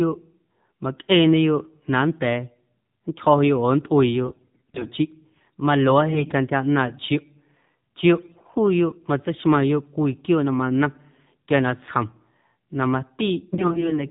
mꞌaⁿcꞌeeñeyoꞌ na nnda̱a̱ nntyjo̱yo oo nntꞌuiiyoꞌ tyochiꞌ maluaaꞌ jeꞌ cantyja ꞌnaaⁿꞌ chioꞌ, chioꞌ juuyoꞌ matseixmaⁿyoꞌ cwii quiooꞌ na manom quia natsjom na matiiꞌ ꞌndyooyoꞌ